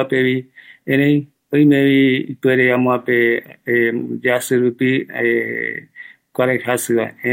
kuapevi, erei oime ipuere amoape yasi rupi kuaraï jajiva,